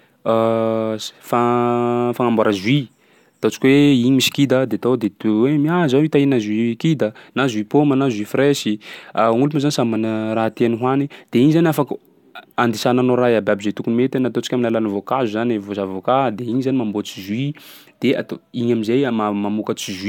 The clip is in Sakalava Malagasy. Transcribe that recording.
fa- fagnamboara jus, ataontsika hoe igny misy kida de atao ao de de hoe: ah! zaho io ta hina jus kida na jus paoma na jus fraizy, olo moa zany samby mana raha tiany hohany, de iny zany afaky ho a- andisananao raha iabiaby zay tokony mety na ataontsika amin'ny alalan'ny voankazo zany e vo- zavôkà, de igny zany mamboatsy jus de atao igny am'zay ama- mamokatsy